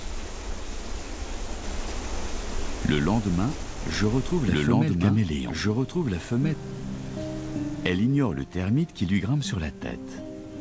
Le lendemain, je retrouve la femelle caméléon. Elle ignore le thermite qui lui grimpe sur la tête.